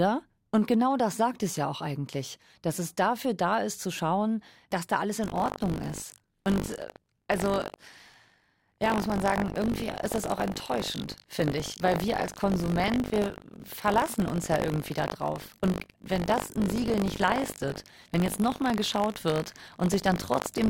oder? Und genau das sagt es ja auch eigentlich, dass es dafür da ist zu schauen, dass da alles in Ordnung ist. Und äh, also ja, muss man sagen, irgendwie ist das auch enttäuschend, finde ich. Weil wir als Konsument, wir verlassen uns ja irgendwie da drauf. Und wenn das ein Siegel nicht leistet, wenn jetzt nochmal geschaut wird und sich dann trotzdem